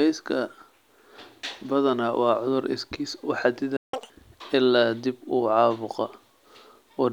badanaa waa cudur iskiis u xaddidan ilaa dib u caabuqa uu